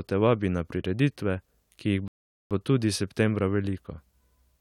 te vabi na prireditve, ki jih bo tudi septembra veliko .